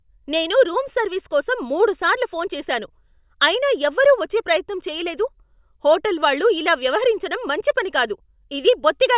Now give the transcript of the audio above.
నేను room service కోసం మూడుసార్లు ఫోన్ చేశాను, అయినా ఎవరూ వచ్చే ప్రయత్నం చేయలేదు! హోటల్ వాళ్ళు ఇలా వ్యవహరించడం మంచి పని కాదు. ఇది బొత్తిగా